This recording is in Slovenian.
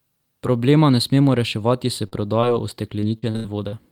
Problema ne smemo reševati s prodajo ustekleničene vode.